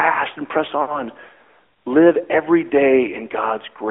past and press on. Live every day in God's grace.